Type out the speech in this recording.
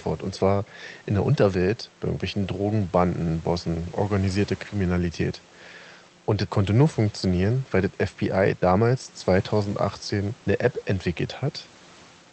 fort. Und zwar in der Unterwelt bei irgendwelchen Drogenbanden, Bossen, organisierte Kriminalität. Und das konnte nur funktionieren, weil das FBI damals 2018 eine App entwickelt hat,